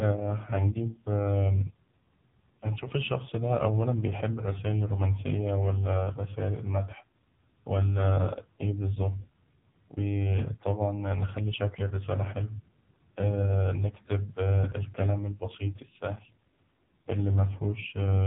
هنجيب هنشوف الشخص ده بيحب الرسايل الرومانسبة ولا رسايل المدح، ولا إيه بالظبط؟ وطبعاً نخلي شكل الرسالة حلو، نكتب الكلام البسيط السهل، اللي مفهوش